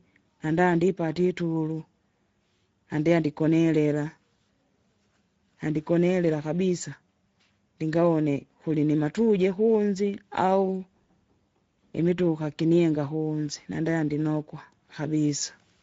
nanda ndipatie tulu, nandia ndikonilila. nandikonilila kabisa, ndingawone kulinimatuje kunzi au, imituka kinienga kunze nandea ndinokwa, kabisa.